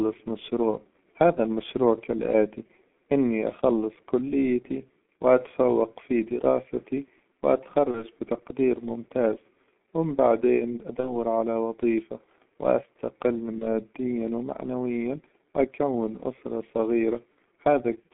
مشروع، هذا المشروع كالآتي: إني أخلص كليتي، وأتفوق في دراستي، وأتخرج بتقدير ممتاز، هم بعدين أدور على وظيفة، وأستقل ماديا ومعنويا وأكون أسرة صغيرة، هذا